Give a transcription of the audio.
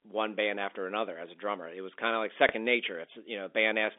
one band after another as a drummer. It was kind of like second nature. If you know, a band asked